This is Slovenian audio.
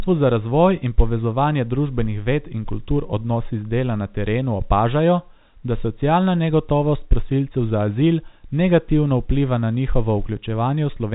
za razvoj in povezovanje družbenih ved in kultur Odnos iz dela na terenu opažajo, da socialna negotovost prosilcev za azil negativno vpliva na njihovo vključevanje v